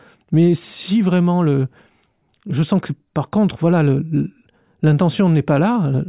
Mais si vraiment le... Je sens que par contre, voilà, l'intention n'est pas là,